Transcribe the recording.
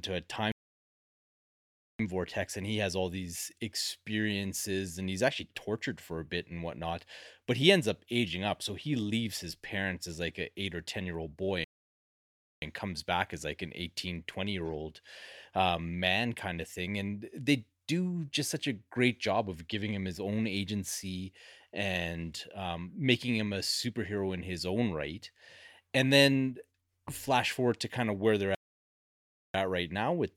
into a time vortex and he has all these experiences and he's actually tortured for a bit and whatnot but he ends up aging up so he leaves his parents as like an 8 or 10 year old boy and comes back as like an 18 20 year old um, man kind of thing and they do just such a great job of giving him his own agency and um, making him a superhero in his own right and then flash forward to kind of where they're at right now with